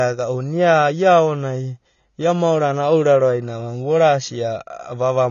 gaga mei ai ia aonai ai ia maora na ai vorasia